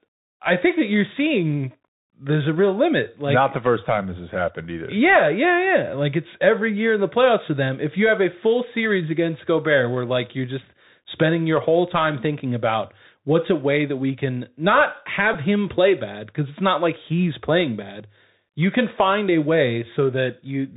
I think that you're seeing there's a real limit. Like not the first time this has happened either. Yeah, yeah, yeah. Like it's every year in the playoffs for them. If you have a full series against Gobert, where like you're just spending your whole time thinking about what's a way that we can not have him play bad because it's not like he's playing bad. You can find a way so that you